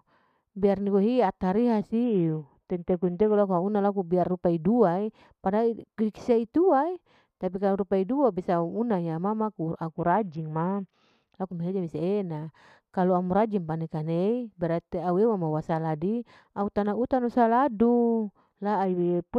biar nurhiya tariya siu, onteko teko laku auna laku biar rupae dua. e parai ikese tua'e tapi kalu rupae dua bisa una ya ma ma ku aku rajing ma, laku mehete mese e'ena, klau au rajin g panekane berarti au ewa ma wasaladi, au utana utanu wasaladu, la airi